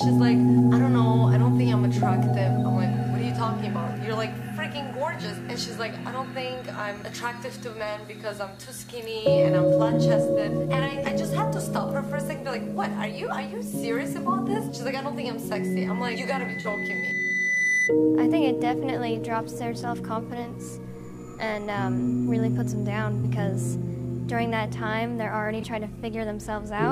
she's like, I don't know. I don't think I'm attractive. I'm like, what are you talking about? You're like freaking gorgeous. And she's like, I don't think I'm attractive to men because I'm too skinny and I'm flat chested. And I, I just had to stop her for a second, be like, what? Are you are you serious about this? She's like, I don't think I'm sexy. I'm like, you gotta be joking me. I think it definitely drops their self confidence and um, really puts them down because during that time they're already trying to figure themselves out.